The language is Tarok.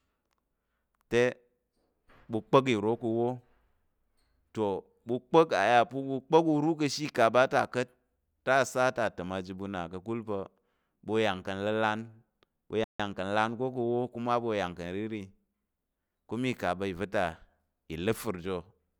te ɓu kpa̱k ìro ka̱ awo, toh ɓu kpa̱k a yà pa̱ ɓu kpa̱k u ru ka̱ ashe ìkaba ta ka̱t te a sa ta təm a ji ɓu ka̱kul ɓu yang ka̱ lan la̱n, ɓu yang ka̱ lan ka̱ awo kuma ɓu yang ka̱ nrirì kuma ìkaba va̱ ta ìləfər jor